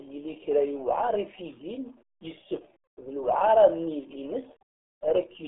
yili kra yewεer i tigin, yessefk d lewεara-nni-ines ara